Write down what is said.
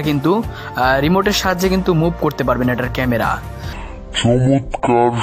কিন্তু রিমোটের সাহায্যে কিন্তু মুভ করতে পারবেন এটার ক্যামেরা চমৎকার